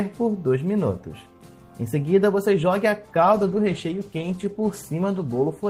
por 2 minutos. Em seguida, você jogue a calda do recheio quente por cima do bolo